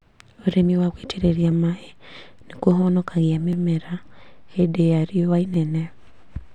ũrĩmi wa gũitĩrĩria maĩ nĩkũhonokagia mĩmera hĩndĩ ya riũa inene